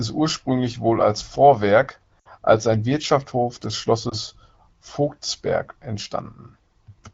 ist ursprünglich wohl als Vorwerk, als ein Wirtschaftshof des Schlosses Voigtsberg, entstanden.